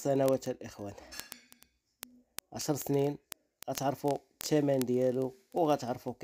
سنوات الاخوان عشر سنين غتعرفوا الثمن ديالو وغتعرفوا